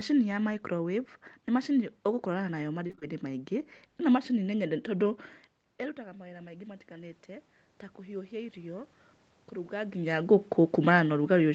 Macini ya microwave, nĩ macini ũgũkorana nayo mariko-inĩ maingĩ, ĩno macini nĩ nyende tondũ ĩrutaga mawĩra maingĩ matiganĩte, ta kũhiũhia irio, kũruga nginya ngũkũ kuumana na ũrugarĩ